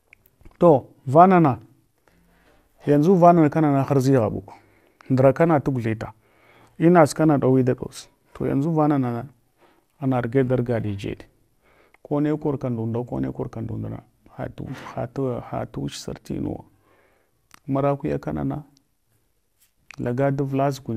to vanana, yanʒu vana kanana harʒi ghabuka ndura tana tugthita, inaʒkana ɗowi da ɗots. Yanʒu vanana ana ruge darugaɗi jeɗ. Kone korka ndudo, kone korka ndudna had hun ch sarhnuwo. Marakuyakanana laga davla zugmine